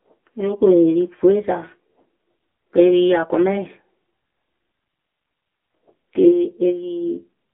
O lóo koru eri vwesa ke ri akʊmɛ ke eri